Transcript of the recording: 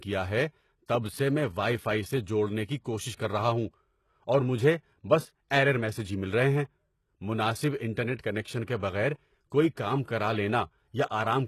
کیا ہے تب سے میں وائی فائی سے جوڑنے کی کوشش کر رہا ہوں، اور مجھے بس ایرر میسیجز ہی مل رہے ہیں۔ مناسب انٹرنیٹ کنکشن کے بغیر کوئی کام کرا لینا یا آرام